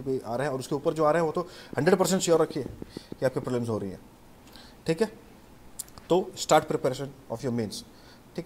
पे आ रहे हैं और उसके ऊपर जो आ रहे हैं वो तो 100 परसेंट श्योर रखिए कि आपके प्रॉब्लम्स हो रही हैं ठीक है तो start preparation of your mains ठीक